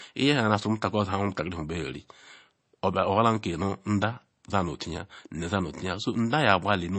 iyahala so omutakiri owhole ke nu ndah dane tuya nne danetuya. Nda ya abali nu